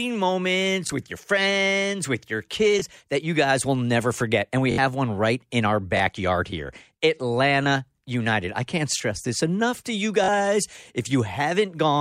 moments with your friends, with your kids that you guys will never forget. And we have one right in our backyard here Atlanta United. I can't stress this enough to you guys. If you haven't gone,